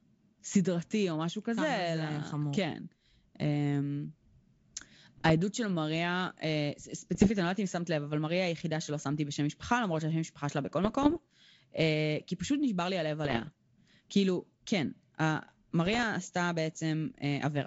סדרתי או משהו כזה, כמה אלא... כמה זה חמור. כן. Um, העדות של מריה, uh, ספציפית, אני לא יודעת אם שמת לב, אבל מריה היחידה שלא שמתי בשם משפחה, למרות שהשם משפחה שלה בכל מקום, uh, כי פשוט נשבר לי הלב עליה. כאילו, כן, uh, מריה עשתה בעצם uh, עבירה,